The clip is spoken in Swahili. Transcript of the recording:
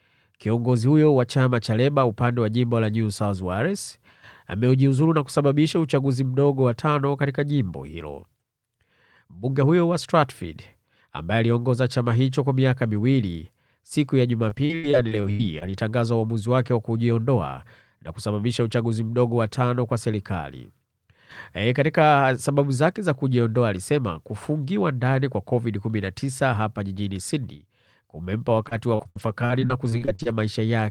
Kiongozi huyo wa chama cha Leba upande wa jimbo la New South Wales ameujiuzuru na kusababisha uchaguzi mdogo wa tano katika jimbo hilo. Mbunge huyo wa Stratford ambaye aliongoza chama hicho kwa miaka miwili, siku ya Jumapili, yaani leo hii, alitangaza uamuzi wake wa kujiondoa na kusababisha uchaguzi mdogo wa tano kwa serikali. E, katika sababu zake za kujiondoa alisema kufungiwa ndani kwa COVID-19 hapa jijini Sydney kumempa wakati wa kutafakari na kuzingatia maisha